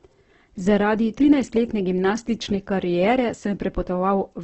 Zaradi trinajstletne gimnastične kariere sem prepotoval